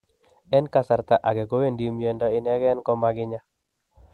En kasarta age kowendi miondo inegen komaginya.